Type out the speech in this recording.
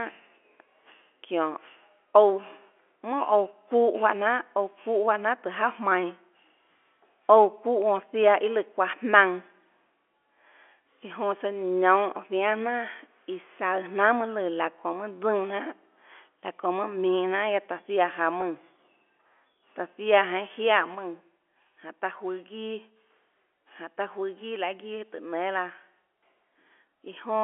çónhã mønâ minhå jnanhà guiaâ taã ziaã jaå mùnã taã ziaã jeinhâ jiaè mùnã jánhå taã juøå guiâ jánhå taã juøå guiâ lahê guiâ tùhå nénâ laã iã jonã